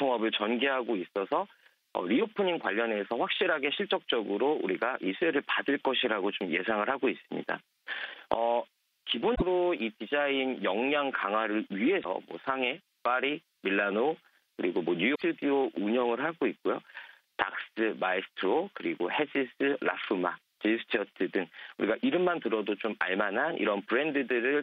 유통업을 전개하고 있어서 어, 리오프닝 관련해서 확실하게 실적적으로 우리가 이수혜를 받을 것이라고 좀 예상을 하고 있습니다. 어, 기본적으로 이 디자인 역량 강화를 위해서 뭐 상해, 파리, 밀라노 그리고 뭐 뉴욕에 스튜디오 운영을 하고 있고요. 닥스, 마이스트로 그리고 헤지스, 라프마, 제이스티어트등 우리가 이름만 들어도 좀 알만한 이런 브랜드들을